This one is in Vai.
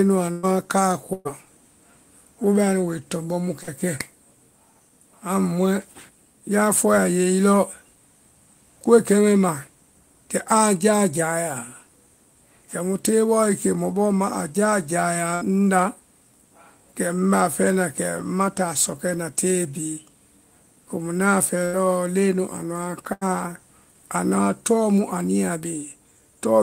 nu anuã kaa koa, wo bɛa nu woi tɔmbɔ mu kɛ kɛ, amu mɔɛ yaa fɔe a ye i lɔ koe kɛmɛ ma kɛ aa ja jayáa, kɛmu tee bɔ i kee mɔ bɔɔ ma a jaa jaya ŋndáa. kɛ ŋbɛ a fɛɛ na kɛ ŋma ta sɔkɛna tee bée, komu ŋna fɛɛ lɔɔ leenu anuĩ kaa anuã tɔɔ mu anuĩ a bee, tɔɔ